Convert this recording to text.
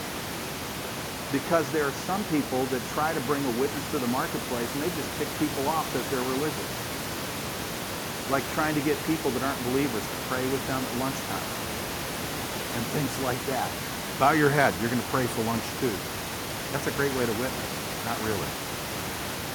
Because there are some people that try to bring a witness to the marketplace and they just tick people off because they're religious. Like trying to get people that aren't believers to pray with them at lunchtime and things like that. Bow your head, you're going to pray for lunch too. That's a great way to witness. Not really.